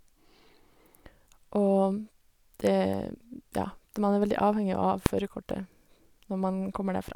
Og, det er ja, så man er veldig avhengig av å ha førerkortet når man kommer derfra.